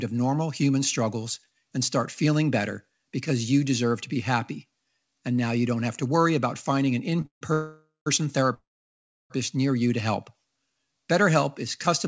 of normal human struggles and start feeling better because you deserve to be happy. And now you don't have to worry about finding an in person therapist near you to help. BetterHelp is